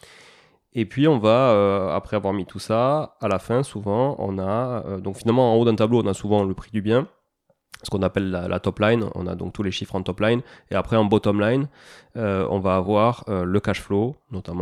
Et puis on va, après avoir mis tout ça, à la fin, souvent, on a, donc finalement en haut d'un tableau, on a souvent le prix du bien, ce qu'on appelle la, top line. On a donc tous les chiffres en top line. Et après, en bottom line, euh, on va avoir euh, le cash flow, notamment,